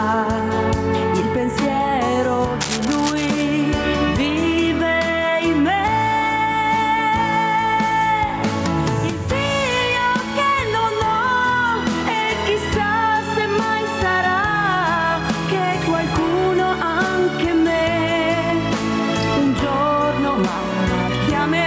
il pensiero mamma chiamerà